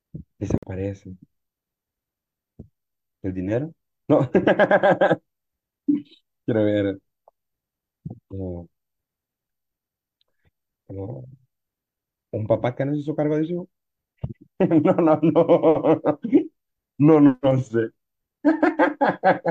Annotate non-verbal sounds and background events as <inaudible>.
desaparece. ¿El dinero? No. <laughs> Quiero ver. No, no. ¿Un papá que no se hizo cargo de eso? <laughs> No, no, no. <laughs> No, no, no sé. <laughs>